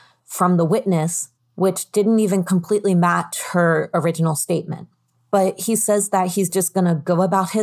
from the witness which didn't even completely match her original statement. But he says that he's just going to go about his